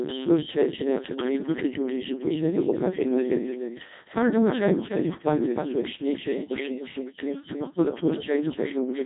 سور چای چی له افریقایي بوټو جوړېږي، بوی لري خو کافین نه لري. هر ډول چای مختلف خوند لري، څوک شنی چای خوښوي، څوک تریخ. زه پخپله تور چای نه خوښوم،